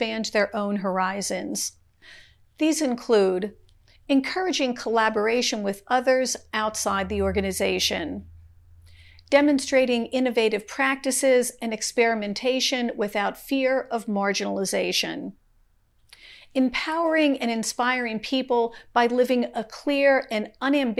expand their own horizons. These include encouraging collaboration with others outside the organization, demonstrating innovative practices and experimentation without fear of marginalization, empowering and inspiring people by living a clear and